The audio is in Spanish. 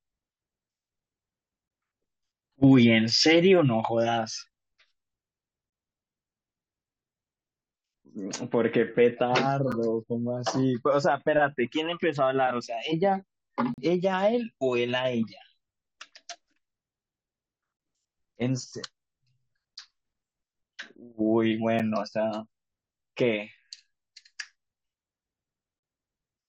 Uy, ¿en serio? No jodas. Porque petardo, ¿cómo así? Pues, o sea, espérate, ¿quién empezó a hablar? O sea, ¿ella, ella a él o él a ella? En se- Uy, bueno, o sea, ¿qué?